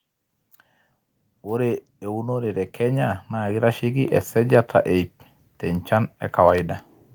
ore eunore te kenya naa keitasheiki esajata e iip te nchan e kawaida